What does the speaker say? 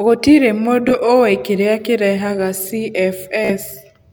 Gũtirĩ mũndũ ũĩ kĩrĩa kĩrehaga CFS.